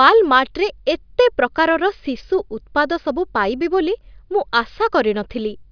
ୱାଲମାର୍ଟରେ ଏତେ ପ୍ରକାରର ଶିଶୁ ଉତ୍ପାଦସବୁ ପାଇବି ବୋଲି ମୁଁ ଆଶା କରିନଥିଲି।